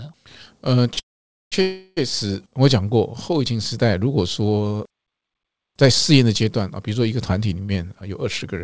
呃，确实，我讲过，后勤时代如果说在试验的阶段啊，比如说一个团体里面啊有二十个